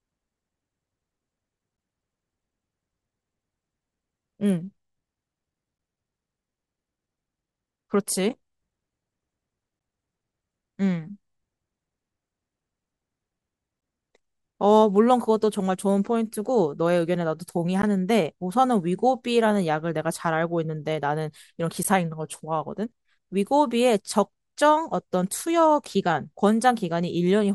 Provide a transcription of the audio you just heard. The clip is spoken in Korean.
응, 그렇지. 응. 어, 물론 그것도 정말 좋은 포인트고, 너의 의견에 나도 동의하는데, 우선은 위고비라는 약을 내가 잘 알고 있는데, 나는 이런 기사 읽는 걸 좋아하거든? 위고비의 적정 어떤 투여 기간, 권장 기간이 1년이